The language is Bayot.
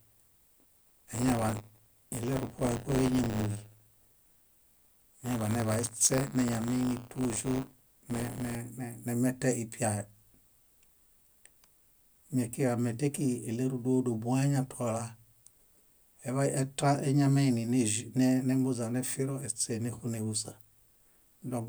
eñaḃaan iɭeruṗoheṗohe íñamuli. Eñaḃaneḃaeśe eñameini tuĵur ne- ne- nemeteipiahe. Mekiġamete kíġi íɭerudodobũehe eñatola. Eḃay etãeñameini néĵ- nembuźanefiro eśee néxunehuśa. Dõk